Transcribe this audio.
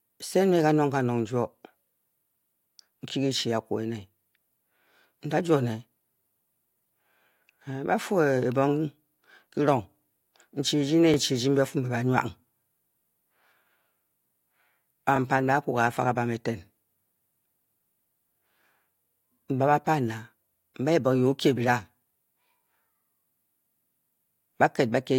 sed me kanong kanong n jwo n ki ki chi a kwu e ne n da jwo ne ba. fuu ebong kirong? ndue eji ne ndue eji ba fuu mbe ba nwang? banpan mbe akwu ke kafa bam eten? mbe ba pan n na? byira? ba ked ba kye